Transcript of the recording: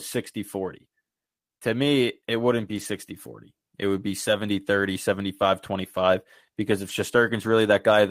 60-40. To me, it wouldn't be 60-40. It would be 70-30, 75-25 because if Shesterkin's really that guy of the